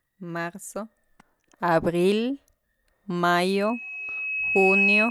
marzo, abril, mayo, junio,